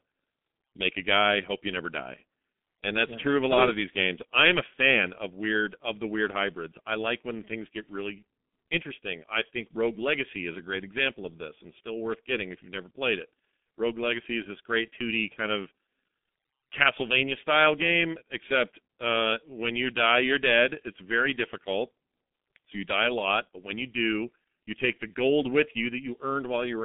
make a guy, hope you never die. And that's yeah. true of a lot I mean, of these games. I am a fan of weird of the weird hybrids. I like when things get really interesting. I think Rogue Legacy is a great example of this and still worth getting if you've never played it. Rogue Legacy is this great 2D kind of Castlevania style game, except uh, when you die, you're dead. It's very difficult. So you die a lot, but when you do, you take the gold with you that you earned while you were